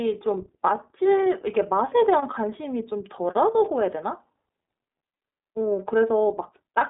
좀 맛집, 이게 맛에 대한 관심이 좀 덜하다고 해야 되나? 어, 그래서 막 딱히